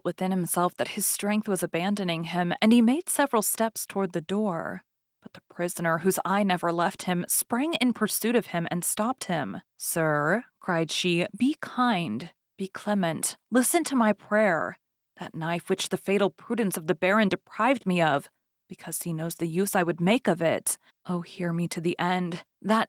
within himself that his strength was abandoning him, and he made several steps toward the door. But the prisoner, whose eye never left him, sprang in pursuit of him and stopped him. Sir, cried she, be kind, be clement, listen to my prayer. That knife which the fatal prudence of the Baron deprived me of, because he knows the use I would make of it. Oh, hear me to the end. That